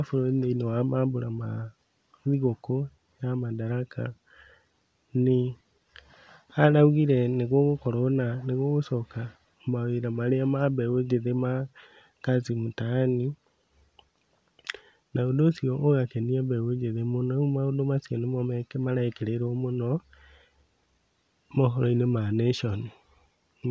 bũrũri thĩinĩ wa mambũra ma thigũkũ ya Madaraka nĩaraugire nĩgũgũkorwo na nĩgũgũcoka mawĩra marĩa ma mbeũ njĩthĩ ma Kazi Mtaani na ũndũ ũcio ũgakenia mbeũ njĩthĩ mũno, rĩu maũndũ maio nĩmo marekĩrĩrwo mũno mohoro-inĩ ma Nation